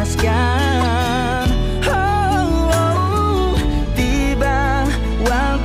lepaskan oh, oh, oh. tiba